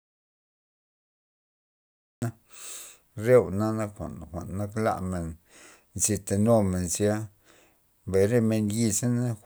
re jwa'na nak jwa'n nak lamen nze tenumen zya mbay re men yi'zana